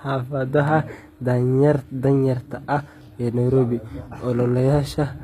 xaafadaha danyarta ah ee Nairobi . Ololayaashan